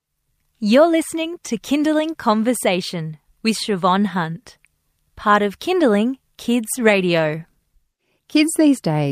You're listening to Kinderling Conversation with Siobhan Hunt, part of Kinderling Kids Radio. Kids these days